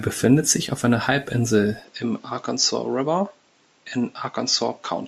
befindet sich auf einer Halbinsel im Arkansas River in Arkansas County.